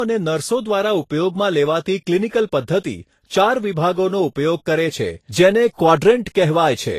અને નર્સો દ્વારા ઉપયોગમાં લેવાતી ક્લિનિકલ પદ્ધતિ, ચાર વિભાગોનો ઉપયોગ કરે છે જેને ક્વાડ્રેન્ટ કહેવાય છે.